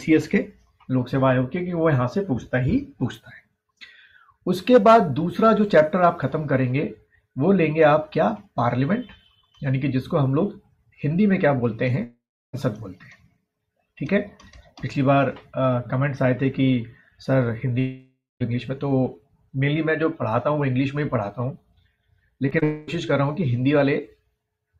के लोक सेवा आयोग के कि वो यहाँ से पूछता ही पूछता है उसके बाद दूसरा जो चैप्टर आप ख़त्म करेंगे वो लेंगे आप क्या पार्लियामेंट यानी कि जिसको हम लोग हिंदी में क्या बोलते हैं संसद बोलते हैं ठीक है पिछली बार कमेंट्स आए थे कि सर हिंदी इंग्लिश में तो मेनली मैं जो पढ़ाता हूँ वो इंग्लिश में ही पढ़ाता हूँ लेकिन कोशिश कर रहा हूँ कि हिंदी वाले